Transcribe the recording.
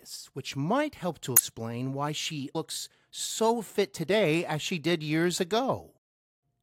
which might help to explain why she looks so fit today as she did years ago.